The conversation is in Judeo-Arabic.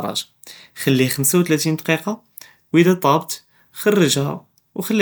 כלִיה חַמְסֶה ותִמְנִין דַקִּיקָה, וְאִדָא טְאַבַּת, חְרַגְּהָ וְכלִיה